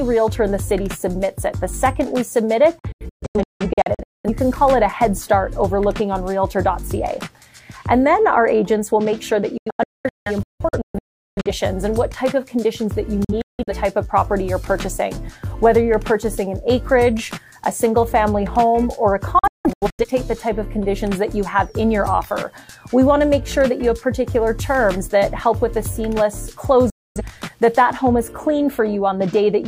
realtor in the city submits it. The second we submit it is when you get it. And so you can call it a head start over looking on realtor.ca. And then our agents will make sure that you understand the importance of your conditions and what type of conditions that you need for the type of property you're purchasing. Whether you're purchasing an acreage, a single family home, or a condo will dictate the type of conditions that you have in your offer. We want to make sure that you have particular terms that help with a seamless closing, that that home is clean for you on the day that